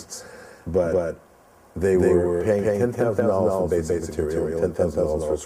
But they were paying $10,000 for basic material and $10,000